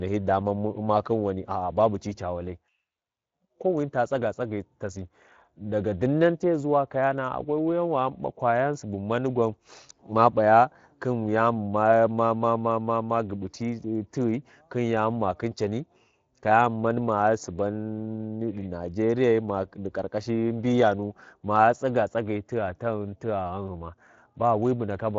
nahyin daman mun U’mma khin wani, babuci ca walai, kowini ta tsiga tsagyi tasi, daga dinnan te, ʒuwa kapanda akwai wuyawani ɓakwayan subu manigwan ma P’Aya, khin wayani bu ma–ma-ma-ma guɓuti tighim thin yani buma khin cani, kayana ma Suban niɗi nigeriyai ma ɗi ƙarƙashi mbiyanu, ma tsiga tsagyi ti gha ti gha ghanghima bawi bu ndaka ga